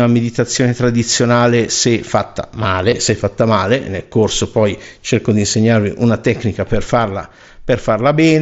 meditazione tradizionale se fatta male, se fatta male, nel corso poi cerco di insegnarvi una tecnica per farla, per farla bene.